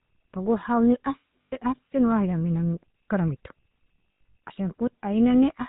fagon hawolir ahsan wahida karamido ashaan akon iennani